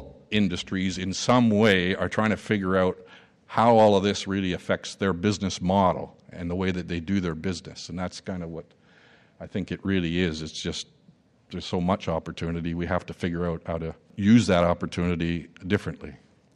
industries, in some way, are trying to figure out how all of this really affects their business model and the way that they do their business. And that's kind of what I think it really is. It's just there's so much opportunity, we have to figure out how to use that opportunity differently.